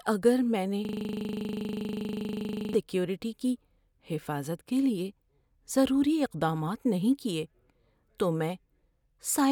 اگر میں نے سیکیورٹی کی حفاظت کے لیے ضروری اقدامات نہیں کیے تو میں